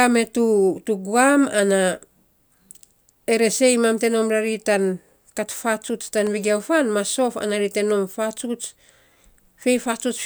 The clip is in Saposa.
kaa me tu tu guam ana ere sei mam te nom rari tan kat fatsuts tan vegiau fan ma sof ana ri te nom fatsuts, fei fatsuts